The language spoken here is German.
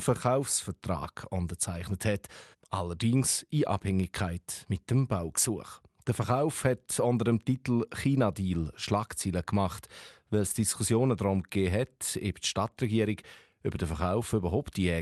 Verkaufsvertrag unterzeichnet hat. Allerdings in Abhängigkeit mit dem Baugesuch. Der Verkauf hat unter dem Titel China Deal Schlagzeilen gemacht, weil es Diskussionen darum gegeben hat, ob die Stadtregierung über den Verkauf überhaupt die